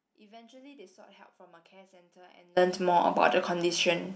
learnt more about the condition